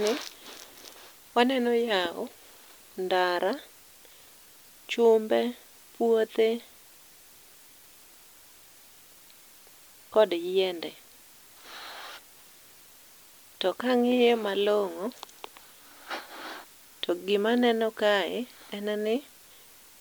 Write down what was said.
ni waneno yao, ndara, chumbe, puothe, kod yiende. To ka ang'iye malong'o, to gimaneno kae en ni